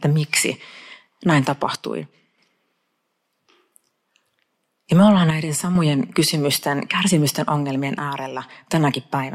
miksi näin tapahtui. Ja me ollaan näiden samojen kysymysten, kärsimysten ongelmien äärellä tänäkin päivänä.